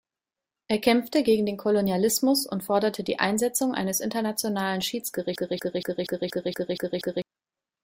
Er kämpfte gegen den Kolonialismus und forderte die Einsetzung eines Internationalen Schiedsgerichtes